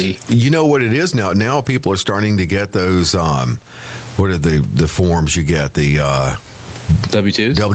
you know what it is now? Now people are starting to get those. Um, what are the the forms you get? The uh, W twos. W